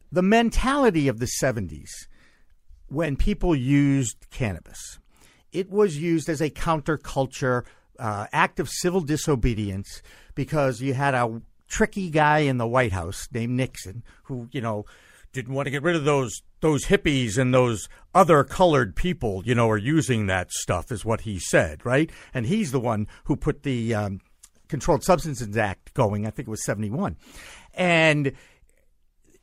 The mentality of the '70s, when people used cannabis, it was used as a counterculture uh, act of civil disobedience because you had a tricky guy in the White House named Nixon who, you know, didn't want to get rid of those those hippies and those other colored people, you know, are using that stuff, is what he said, right? And he's the one who put the um, Controlled Substances Act going. I think it was 71. And